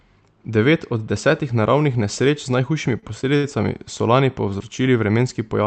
Devet od desetih naravnih nesreč z najhujšimi posledicami so lani povzročili vremenski